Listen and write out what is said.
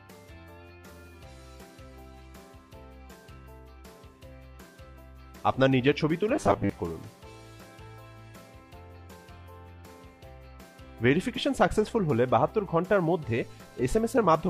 আপনার নিজের ছবি তুলে সাবমিট করুন ভেরিফিকেশন সাকসেসফুল হলে বাহাত্তর ঘন্টার মধ্যে এস এম এর মাধ্যমে